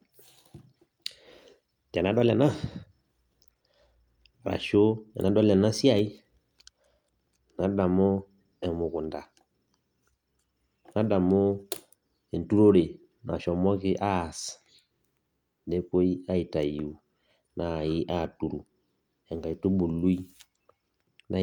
Tenadol ena arashu tenadol ena siai adamu emukunda, nadamu enturore nashomoki aas nepuoi aaturru enkaitubuluai